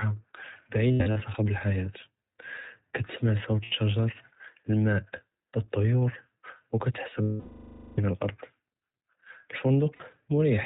בְּעִידַה עלא צַחְ'בּ לְחְיַאה, כִּתְמְסַע צוּת אֶשְּשַגַ׳ר, לְמַאא, אֶטְּיוּרוּ, וּכִתְחַס לְאַרְד, אלְפוּנְדוּק מֻרִיח